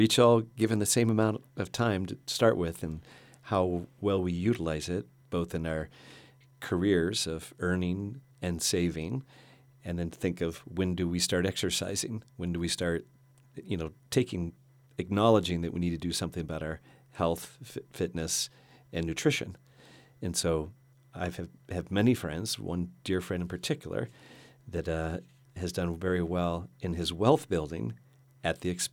each all given the same amount of time to start with and how well we utilize it, both in our careers of earning and saving, and then think of when do we start exercising? When do we start, you know, taking, acknowledging that we need to do something about our health, fitness, and nutrition. And so I have, have many friends, one dear friend in particular, that uh, has done very well in his wealth building at the